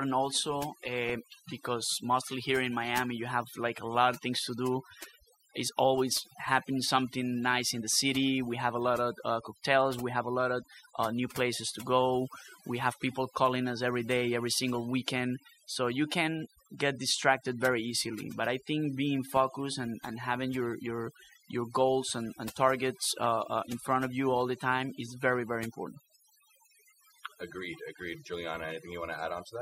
also uh, because mostly here in Miami, you have like a lot of things to do. It's always happening something nice in the city. We have a lot of uh, cocktails. We have a lot of uh, new places to go. We have people calling us every day, every single weekend. So you can get distracted very easily. But I think being focused and, and having your your your goals and, and targets uh, uh, in front of you all the time is very very important. Agreed, agreed. Juliana, anything you want to add on to